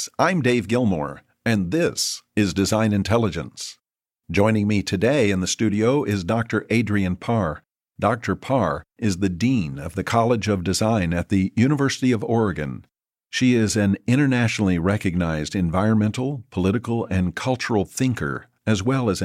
I'm Dave Gilmore, and this is Design Intelligence. Joining me today in the studio is Dr. Adrian Parr. Dr. Parr is the Dean of the College of Design at the University of Oregon. She is an internationally recognized environmental, political, and cultural thinker, as well as